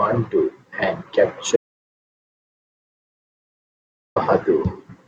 Mandu and capture Bahadur.